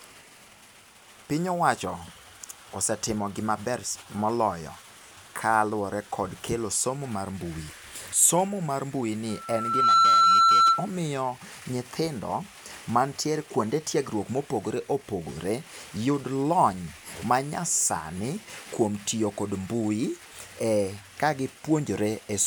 Piny owacho osetimo gimaber sa moloyo kaluwore kod kelo somo mar mbui. Somo mar mbuini en gima ber nikech omiyo nyithindo mantiere kuonde tiegruok mopogore opogore, yud lony manyasani kuom tiyo kod mbui e kagipuonjre e